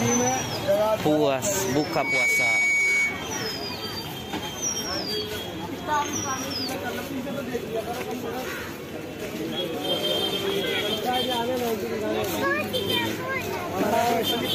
puas buka puasa